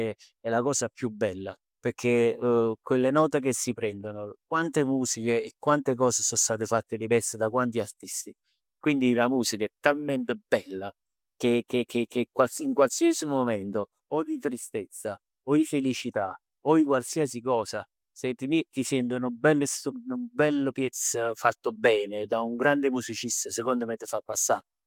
è la cosa più bella pecchè quelle note che si prendono, quante musiche e quante cose so state fatte diverse da quanti artisti? Quindi la musica è talmente bella che che che che in qualsiasi momento o di tristezza, o di felicità, o di qualsiasi cosa, se ti miett t' sient stu bell 'nu bello piezz fatto bene da un grande musicista, secondo me t' fa passà